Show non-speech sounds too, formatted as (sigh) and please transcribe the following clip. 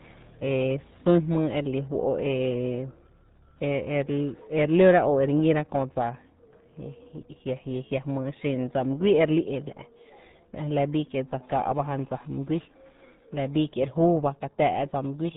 sun jmýý e e (hesitation) e re lóra o re níra kö dsáá jia (hesitation) jia jia jmýý xen dsa mý guíí e re lí’ e la’ kie’ la bii kie’ dse káá’ ba jan dsa my guíí, kie’ la bii kié’ re júú ba jan dsa mý guíí.